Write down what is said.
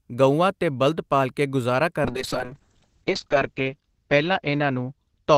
ਗਊਆਂ ਤੇ ਬਲ਼ਦ ਪਾਲ ਕੇ ਗੁਜਾਰਾ ਕਰਦੇ ਸਨ, ਇਸ ਕਰਕੇ ਪਹਿਲਾਂ ਇਹਨਾਂ ਨੂੰ